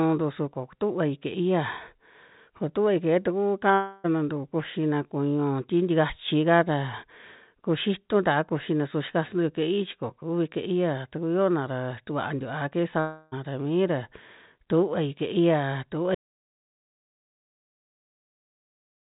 ntu su koku tuvai kuie'ia kotuvai kuie'ia tukú kana tana ntuu kuxi na kuñu ti ntikachi kaa ta kuxitu ta'a kuxina su xkasa yu kuie'i chi ko kuvi kuie'ia tuku yo naa ra tu va'a ntiva'a kuie'e a ra mii ra tuvai kuie'ia tuvaii